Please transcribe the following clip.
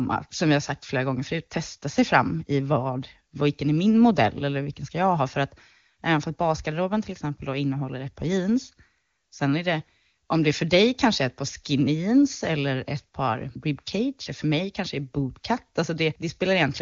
att, som vi har sagt flera gånger förut, testa sig fram i vad, vilken är min modell eller vilken ska jag ha? För att även för att basgarderoben till exempel då innehåller ett par jeans, sen är det om det för dig kanske är ett par skinny jeans eller ett par ribcage, för mig kanske är bootcut. Alltså det, det spelar egentligen